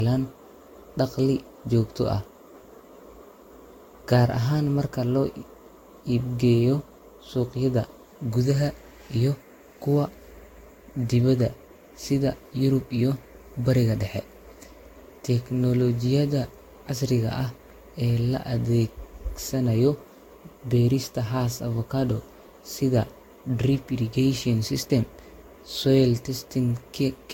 helaan dakhli joogto ah, gaar ahaan marka loo iibgeeyo suuqyada gudaha iyo kuwa dibadda sida Yurub iyo Bariga Dhexe. Teknoolojiyadda casriga ah ee la adeegsanayo beerista Hass avocado sida drip irrigation system, soil testing ki